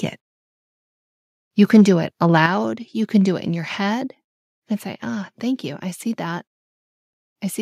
it. You can do it aloud, you can do it in your head and say, ah, oh, thank you. I see that. I see